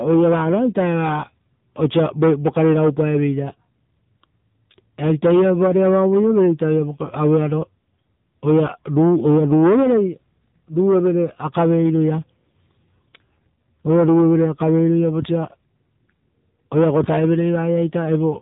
eira varo aita-eva, oisio vokare raupaeveira. eiri eiraita voari avaovoivere oira vokeparo, ra oira ruevere akaveiroia. Oira ru evere akave iro ia vosa oira gotaevere, eva iaita iroo.